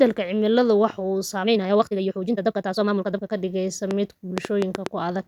cimiladu waxa uu saameeyaa wakhtiga iyo xoojinta dabka, taas oo maamulka dabka ka dhigaysa mid bulshooyinka ku adag.